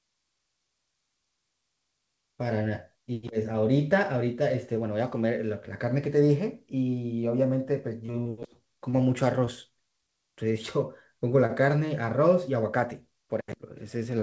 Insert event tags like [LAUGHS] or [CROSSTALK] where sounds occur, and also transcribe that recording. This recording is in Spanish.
para nada. Y pues ahorita, ahorita, este, bueno, voy a comer la, la carne que te dije y obviamente pues yo como mucho arroz. Entonces [LAUGHS] yo pongo la carne, arroz y aguacate. Ese es el